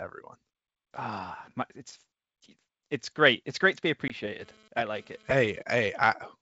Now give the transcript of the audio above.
everyone. Ah, my, it's it's great. It's great to be appreciated. I like it. Hey, hey, I,